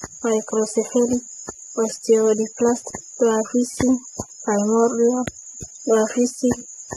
microcephalic osteodysplastic dwarfism primordial dwarfism